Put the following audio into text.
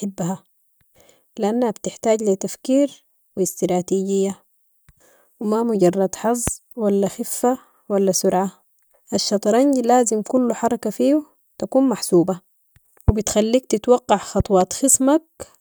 البحبها، لانها بتحتاج لتفكير و استراتيجية و ما مجرد حظ ولا خفة ولا سرعة، الشطرنج لازم كل حركة فيهو تكون محسوبة و بتخليك تتوقع خطوات خصمك